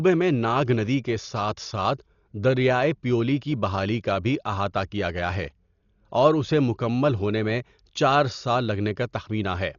میں ناگ ندی کے ساتھ ساتھ دریائے پیولی کی بحالی کا بھی احاطہ کیا گیا ہے اور اسے مکمل ہونے میں چار سال لگنے کا تخمینہ ہے۔